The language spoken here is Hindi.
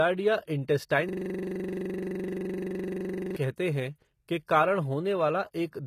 जियार्डिआ इंटेस्टाइनैलिस कहते हैं के कारण होने वाला एक